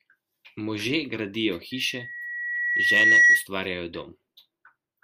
Može gradijo hiše, žene ustvarjajo dom.